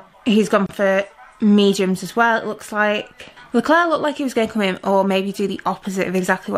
He's gone for mediums as well, it looks like. Leclerc looked like he was going to come in or maybe do the opposite of exactly